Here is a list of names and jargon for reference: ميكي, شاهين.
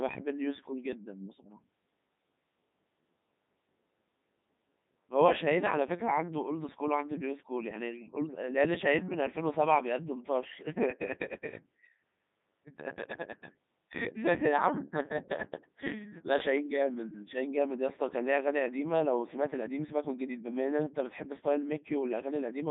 بحب النيو سكول جدا بصراحة هو شاهين على فكرة عنده اولد سكول وعنده نيو سكول يعني اولد لان شاهين من 2007 بيقدم طرش يا عم لا شاهين جامد شاهين جامد يا اسطى كان ليه اغاني قديمه لو سمعت القديم سيبك من الجديد بما ان انت بتحب ستايل ميكي والاغاني القديمه